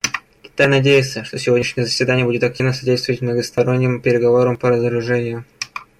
Китай надеется, что сегодняшнее заседание будет активно содействовать многосторонним переговорам по разоружению.